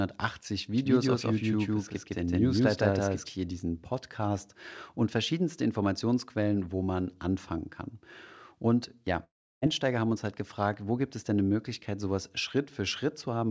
280 Videos auf YouTube, es gibt den Newsletter, es gibt hier diesen Podcast und verschiedenste Informationsquellen, wo man anfangen kann. Und ja, Einsteiger haben uns halt gefragt, wo gibt es denn eine Möglichkeit, sowas Schritt für Schritt zu haben,